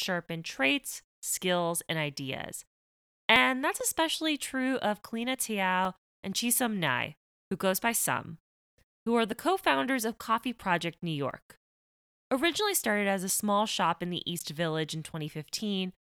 sharpen traits, skills, and ideas. And that's especially true of Kaleena Teoh and ChiSum Ngai, who goes by Sum, who are the co founders of Coffee Project New York. Originally started as a small shop in the East Village in 2015,